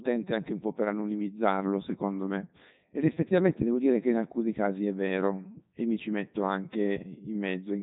utente anche un po' per anonimizzarlo, secondo me. Ed effettivamente devo dire che in alcuni casi è vero e mi ci metto anche in mezzo in